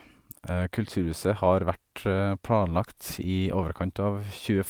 Kulturhuset har vært planlagt i overkant av tjuefem